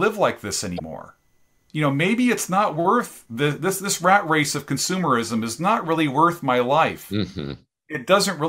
live like this anymore. You know, maybe it's not worth the, this. This rat race of consumerism is not really worth my life. Mm-hmm. It doesn't really